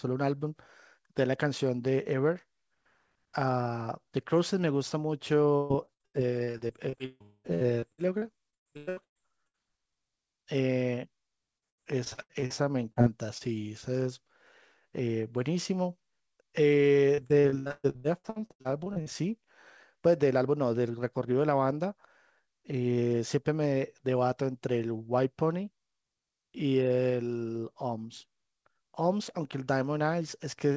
solo un álbum de la canción de Ever. Ah, The Cruises me gusta mucho eh, de Epilogue. Eh, Epilogue, Epilogue, eh, esa, esa me encanta, sí, esa es eh, buenísimo. Eh, de, la, de Deftones, del álbum en sí, pues del álbum no, del recorrido de la banda, eh, siempre me debato entre el White Pony. y el OMS. OMS, aunque el Diamond Eyes, es que,